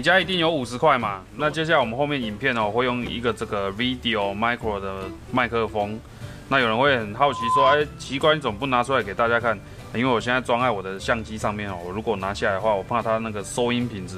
家一定有五十块嘛？那接下来我们后面影片哦，会用一个这个 video micro 的麦克风。那有人会很好奇说，哎，奇怪，你怎么不拿出来给大家看？因为我现在装在我的相机上面哦，我如果拿下来的话，我怕它那个收音品质